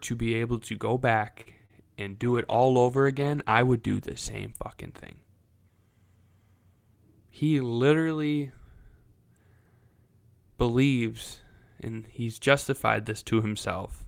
to be able to go back and do it all over again, I would do the same fucking thing. He literally believes, and he's justified this to himself,